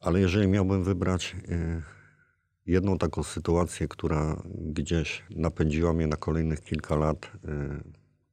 Ale jeżeli miałbym wybrać y, jedną taką sytuację, która gdzieś napędziła mnie na kolejnych kilka lat, y,